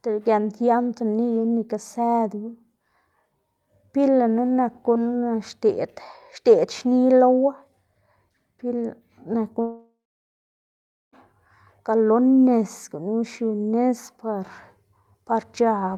diꞌla giend yanta niyu nika sëdu, pilana nak guꞌn xdeꞌd xdeꞌd xni lowu, pila nak guꞌn galon nis gunu xiu nis par par c̲h̲agu